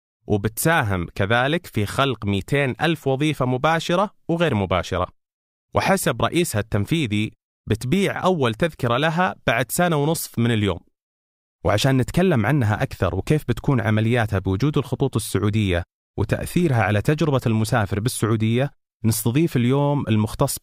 وبتساهم كذلك في خلق 200 ألف وظيفة مباشرة وغير مباشرة وحسب رئيسها التنفيذي بتبيع أول تذكرة لها بعد سنة ونصف من اليوم وعشان نتكلم عنها أكثر وكيف بتكون عملياتها بوجود الخطوط السعودية وتأثيرها على تجربة المسافر بالسعودية نستضيف اليوم المختص